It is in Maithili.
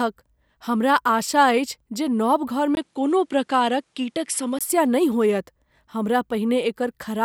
"हमरा आशा अछि जे नव घरमे कोनो प्रकारक कीटक समस्या नहि होयत, हमरा पहिने एकर खराब